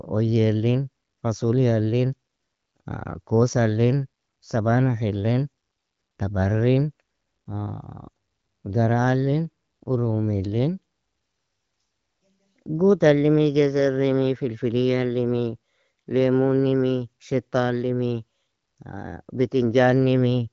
uyiealin, fasuliyalin, kosalin, sabanakhilin, tabarrin, garaalin, urumilin, gutalimi, jezerimi, filfiliyalimi, lemunimi, shitalimi, bitinjanimi,